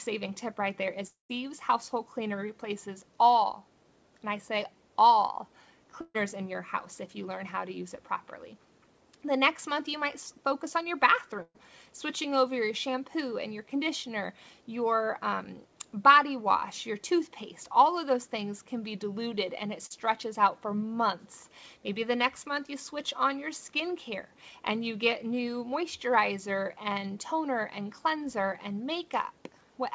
saving tip right there is Thieves household cleaner replaces all, and I say all, cleaners in your house if you learn how to use it properly. The next month, you might focus on your bathroom, switching over your shampoo and your conditioner, your um, body wash, your toothpaste, all of those things can be diluted and it stretches out for months. Maybe the next month you switch on your skincare and you get new moisturizer and toner and cleanser and makeup